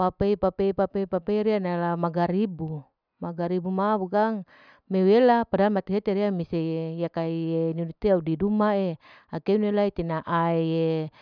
pape pape pape pape riya nala magaribu, magaribu ma bukang mewela pdaha mate hete riya mese ye hiya kai'e ite ninu te audidumma'e, akeuna ite na'e